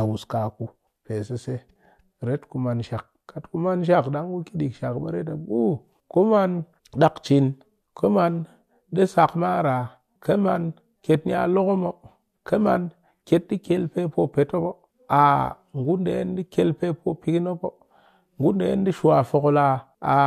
wuus ka ku. pe sise, ret ku maan shak kat ku man shak ɗang ku cin ɗik shak ɓe ret a bu, ku maan ɗak cin ku man ɗi sak mar aha ka maan ket ni a lokom oh? Ka maan ket ɗi kyel pe po pwet-pwet mop oh a ngu ndee ni ɗi kyel pe po pigin mop oh ngu ndee ni ɗi shuwa fokol a,